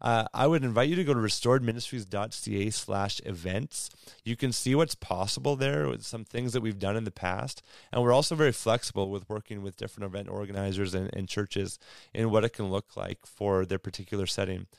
uh, I would invite you to go to restoredministries.ca slash events. You can see what's possible there, some things that we've done in the past. And we're also very flexible with working with different event organizers and, and churches in what it can look like for their particular setting.